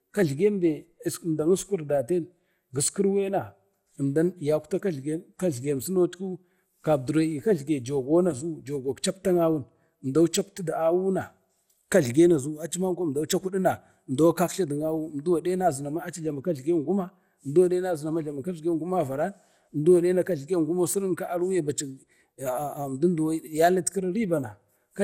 ben əmdakeskur daten, giskirwai na emdan yakta kajlagen kajlgensunatku kabduro ee kajlage jogon na azu jogo captan awun emdan captu du awun na katlegun emdan cakudi na emdo kakjla du awun emdu wade na zuno ma aci jlamu kajlage guma, umdan gade na zuno ma aci jlamu guma varan, emdan wade na katlegen gumo sirrin ka a ruye, əmdin duwo yalitkili riba